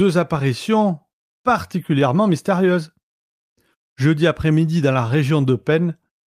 deux apparitions particulièrement mystérieuses. Jeudi après-midi dans la région de Penn,